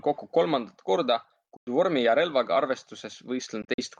kokku kolmandat korda, kuid vormi ja relvaga arvestuses võistlen teist